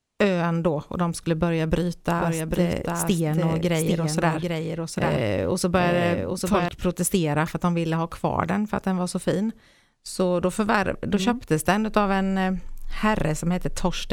ön då och de skulle börja bryta sten och grejer och sådär. Eh, och så började folk protestera för att de ville ha kvar den för att den var så fin. Så då, förvärv, då mm. köptes den av en eh, herre som hette Torsten